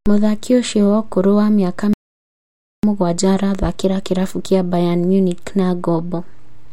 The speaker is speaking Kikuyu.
Mũthaki ũcio wa ũkũrũ wa mĩaka mũgwanja arathakĩra kĩrabu kĩa Bayern Munich na ngombo